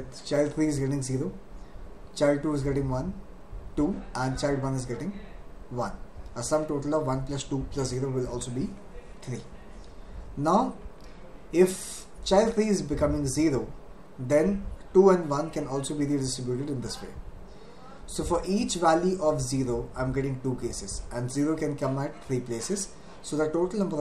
child 3 is getting 0, child 2 is getting 1, 2 and child 1 is getting 1 a sum total of 1 plus 2 plus 0 will also be 3. Now, if child 3 is becoming 0, then 2 and 1 can also be redistributed in this way. So for each value of 0, I'm getting 2 cases and 0 can come at 3 places. So the total number